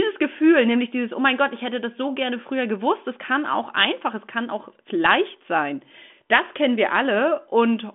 Dieses Gefühl, nämlich dieses, oh mein Gott, ich hätte das so gerne früher gewusst, es kann auch einfach, es kann auch leicht sein. Das kennen wir alle und